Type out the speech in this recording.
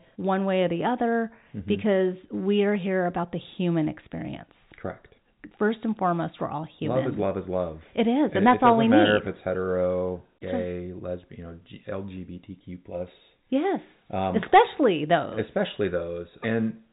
one way or the other mm-hmm. because we are here about the human experience. Correct first and foremost, we're all human. Love is love is love. It is, and, that's all we need. It doesn't matter if it's hetero, gay, right. lesbian, you know, G- LGBTQ plus. Yes, um, especially those. Especially those, and